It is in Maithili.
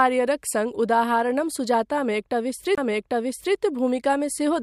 वारियरक सङ्ग उदाहारणम सुजातामे एकटा विस्तृत भूमिकामे सेहो